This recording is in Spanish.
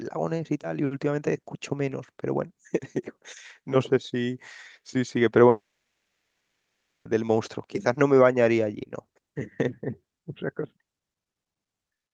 lagones y tal, y últimamente escucho menos, pero bueno, no sé si, si sigue, pero del monstruo. Quizás no me bañaría allí, ¿no? O sea que-